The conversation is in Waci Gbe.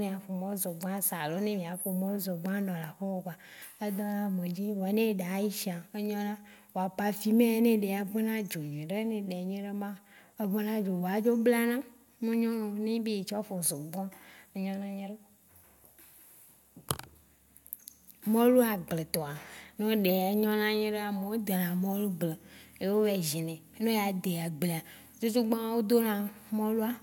ne ya ƒo mɔlu zogbɔ̃ asa alo aƒo mɔlu zogbɔ̃ ne a nu le aƒe kpɔa, edɔna ameo dzi vɔa ne eɖa Aïcha edɔna. Parfumé ya ne eɖɛa ekpe na dzo nyuiɖe ne ɖɛ nyuiɖe ma, eʋe na dzo vɔa edzo bla na, me nyo nao. Ne enyi be etsɔ ƒo zogbɔ̃ enyɔna nyire. Mɔlu agble tɔa, neo ɖɛa enyo na nyuiɖe. Ameɔ danɛ mɔlu gble, ye o vɛ zinɛ. No o ya de agblea tutu gbã o do na mɔlua,